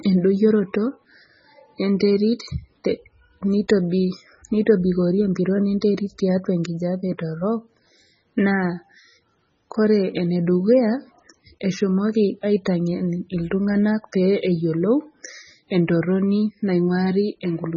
endoyoroto enterit, neitobiri empiron enterit tiatua tenkop, naa kore enedukuya eshomoli aitangen iltunganak pee eyiolou entoroni nainguari